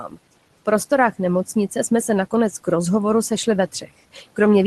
V prostorách nemocnice jsme se nakonec k rozhovoru sešli ve třech. Kromě